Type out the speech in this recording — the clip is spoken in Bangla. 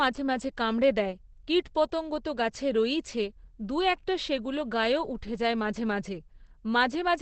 মাঝেমাঝে কামড়ে দেয়, কীটপতঙ্গ তো গাছে রয়েইছে, দু একটা তা সেগুলো গায়েও উঠে যায় মাঝে মাঝে, মাঝে মাঝে